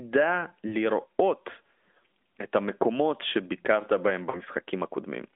תדע לראות את המקומות שביקרת בהם במשחקים הקודמים.